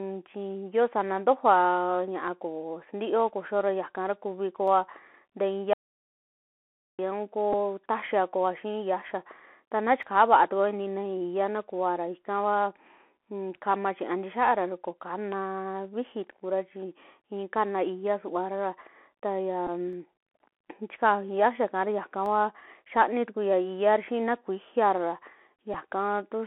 chi yoo sanaa ntojoova ñaa koo suntioa kuxio, yakara kuvi koa ntaii a unkoo taxia koa xii ixii yiaxaa, ta na chikaa vaa tukuoa, ii nina ixii iya'a na kuara ika va kama chinâ ntixa'ara ra kokana viji tukura chi i'i kana iya'a suvaara ra, ta ya chikao ixii yiaxaakara yaka xiani tuku ya ya ixia ra xii na kuijiara ra yaka